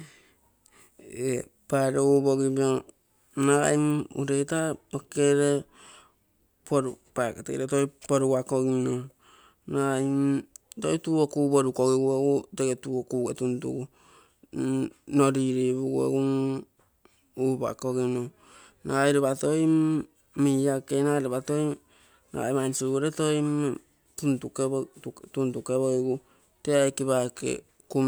Ee paaro upogiipio nagai mm ureita okegere bucket gere toi porugakogino nagai toi tuu porukogino toi tege tuu o kuge tuntugu nno riripugu egu mm upakogino nagai ropa toi mia-ka nagai mansiru gere toi mm tuntukepogigu tee aike paake toi kumi